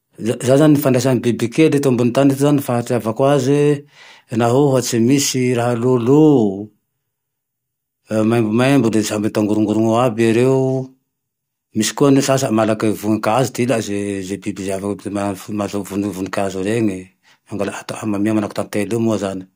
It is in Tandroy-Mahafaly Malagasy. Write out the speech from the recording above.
Zao zane ifandraisan'ny biby kely eto ambonin'ny tane fahatreavako aze, naho ohatse misy raha lòlò, maimbomainbo de samy mitangorongorogne aby reo. Misy koa ny sasany malaky amy vonikazo ty ilae, ze-ze biby ze avy eo ze mahazo vonivonikazo reny, hangala hatao hamamia nahake tantely io moa zany